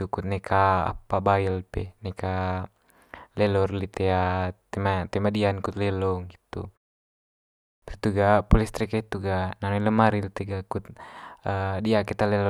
kut neka apa bail pe neka lelo'r lite toe ma toe ma dia'n kut lelo nggitu. Poli hitu ga poli setrika hitu ga na one lemari lite ga kut dia keta lelo'n